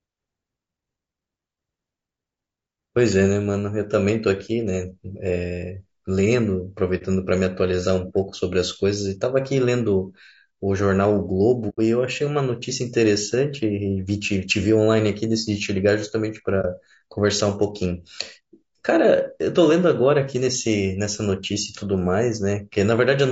Pois é, né, mano? Eu também tô aqui, né? é, lendo, aproveitando para me atualizar um pouco sobre as coisas. E tava aqui lendo o jornal O Globo e eu achei uma notícia interessante e vi, te, te vi online aqui, decidi te ligar justamente para conversar um pouquinho. Cara, eu tô lendo agora aqui nesse, nessa notícia e tudo mais, né? Que na verdade a